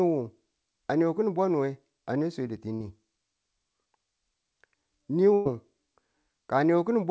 wu a ne ki̱n bwanu we a ne swedu ti ni. ni wu ka a niwu ki̱ni